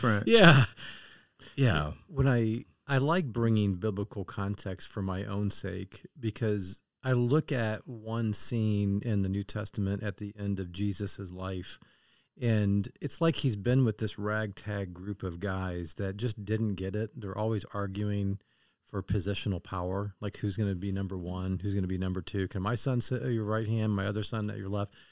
different. Yeah, yeah. When I I like bringing biblical context for my own sake because I look at one scene in the New Testament at the end of Jesus's life, and it's like he's been with this ragtag group of guys that just didn't get it. They're always arguing for positional power, like who's going to be number one, who's going to be number two. Can my son sit at your right hand, my other son at your left?